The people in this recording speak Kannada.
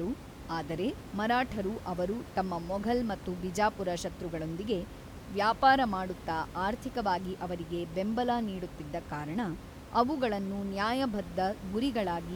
ಆದರೆ ಮರಾಠರು ಅವರು ತಮ್ಮ ಮೊಘಲ್ ಮತ್ತು ಬಿಜಾಪುರ ಶತ್ರುಗಳೊಂದಿಗೆ ವ್ಯಾಪಾರ ಮಾಡುತ್ತಾ ಆರ್ಥಿಕವಾಗಿ ಅವರಿಗೆ ಬೆಂಬಲ ನೀಡುತ್ತಿದ್ದ ಕಾರಣ, ಅವುಗಳನ್ನು ನ್ಯಾಯಬದ್ಧ ಗುರಿಗಳಾಗಿ